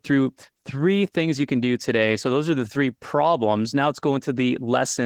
through three things you can do today. So those are the three problems. Now let's go into the lessons.